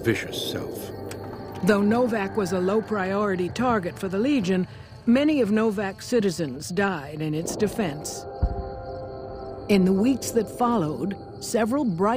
vicious self. Though Novac was a low priority target for the Legion, many of Novac's citizens died in its defense. In the weeks that followed, Several bright